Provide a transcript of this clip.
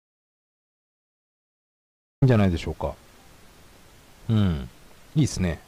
ん、んじゃないでしょうか。うん、いいですね。